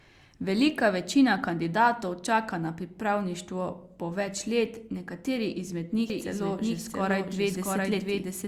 Velika večina kandidatov čaka na pripravništvo po več let, nekateri izmed njih celo že skoraj dve desetletji.